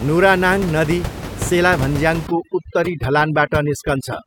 नुरानाङ नदी सेला भन्ज्याङको उत्तरी ढलानबाट निस्कन्छ।